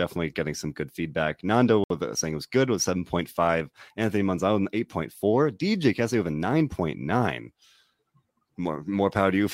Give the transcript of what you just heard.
definitely getting some good feedback. Nando with, uh, saying it was good with 7.5. Anthony Manzano with an 8.4. DJ Cassie with a 9.9 more more power to you for